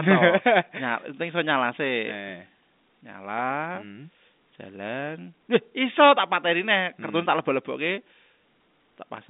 toh nyala penting so nyala sih eh. nyala hmm. jalan Wih, iso tak pateni neh hmm. kartun hmm. tak lebok-lebokke tak